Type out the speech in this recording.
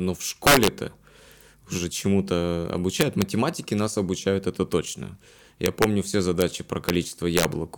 но в школе-то уже чему-то обучают. Математики нас обучают, это точно. Я помню все задачи про количество яблок